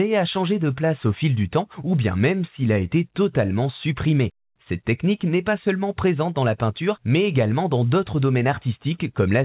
a changé de place au fil du temps ou bien même s'il a été totalement supprimé. Cette technique n'est pas seulement présente dans la peinture, mais également dans d'autres domaines artistiques comme la